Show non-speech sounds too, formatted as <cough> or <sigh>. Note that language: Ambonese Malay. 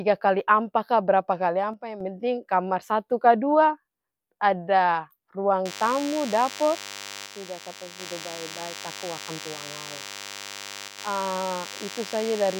Tiga kali ampa ka barapa kali ampa ka yang penting kamar satu ka dua ada ruang tamu, dapor sudah katong hidop bae-bae taku akang tuangalla. <hesitation> itu saja dari